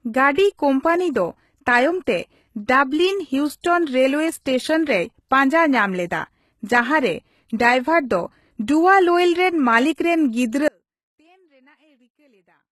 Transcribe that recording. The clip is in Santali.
ᱜᱟᱹᱰᱤ ᱠᱳᱢᱯᱟᱱᱤ ᱫᱚ ᱛᱟᱭᱚᱢ ᱛᱮ Dublin Heuston railway station ᱨᱮᱭ ᱯᱟᱸᱡᱟ ᱧᱟᱢ ᱞᱮᱫᱟ, ᱡᱟᱦᱟᱸ ᱨᱮ ᱰᱟᱭᱵᱷᱟᱨ ᱫᱚ ᱰᱩᱣᱟᱞᱳᱭᱮᱞ ᱨᱮᱱ ᱢᱟᱹᱞᱤᱠ ᱨᱮᱱ ᱜᱤᱫᱽᱨᱟᱹ